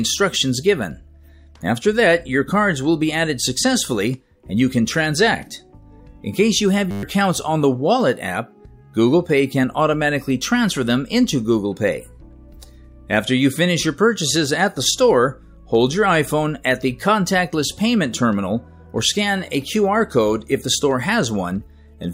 instructions given. After that, your cards will be added successfully and you can transact. In case you have accounts on the Wallet app, Google Pay can automatically transfer them into Google Pay. After you finish your purchases at the store, hold your iPhone at the contactless payment terminal or scan a QR code if the store has one and